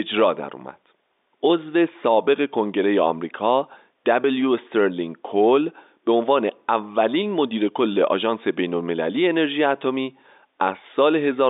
اجرا در اومد عضو سابق کنگره آمریکا دبلیو استرلینگ کول به عنوان اولین مدیر کل آژانس بین المللی انرژی اتمی از سال